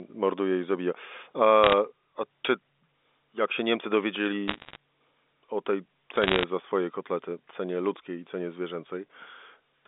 morduje i zabija. A, a czy jak się Niemcy dowiedzieli o tej cenie za swoje kotlety, cenie ludzkiej i cenie zwierzęcej,